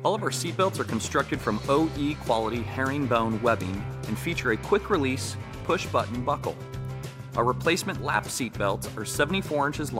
All of our seatbelts are constructed from OE quality herringbone webbing and feature a quick release, push button buckle. Our replacement lap seatbelts are 74 inches